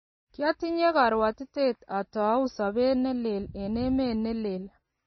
kiatinye karwotitaet atoi sobet ne leel eng emet ne leel,